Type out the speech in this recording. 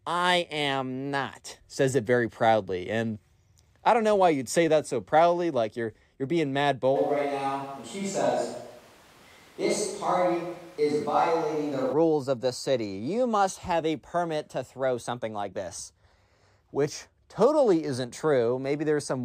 i am not says it very proudly and i don't know why you'd say that so proudly like you're you're being mad bold right now. And she says, This party is violating the rules of the city. You must have a permit to throw something like this, which totally isn't true. Maybe there's some